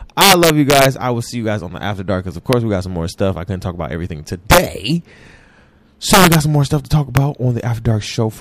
I love you guys. I will see you guys on the After Dark because, of course, we got some more stuff. I couldn't talk about everything today. So we got some more stuff to talk about on the After Dark show for